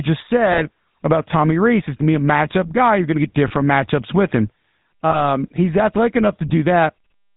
just said about Tommy Rees. He's going to be a matchup guy. You're going to get different matchups with him. Um, he's athletic enough to do that.